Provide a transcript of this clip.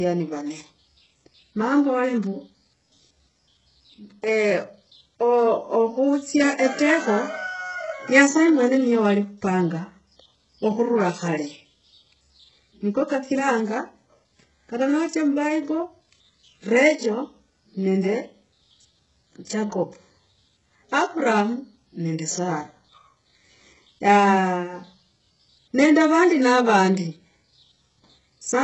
vanne. Ma mbole khutsia etekho nyasaye mwene niye wali khupanga khurula khale. Niko kakiranga kata notsia mu bible, rachael nende jacob, abraham nende sarah aah nende vandi na vandi